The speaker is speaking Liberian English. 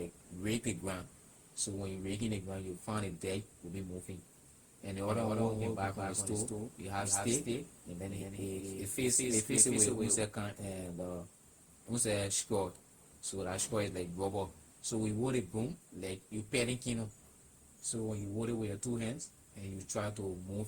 like rake ley ground so when you raking ley ground you find ley dart will be moving and ley other one where we can buy from ley store you have stick and then a fix ley fix it with a ownself kind and ownself straw so la straw is like rubber so when you hold ley broom like you paling canoe so when you hold it with your two hands then you try to move